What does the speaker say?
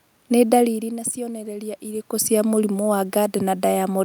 Nĩ ndariri na cionereria irĩkũ cia mũrimũ wa Gardner Diamond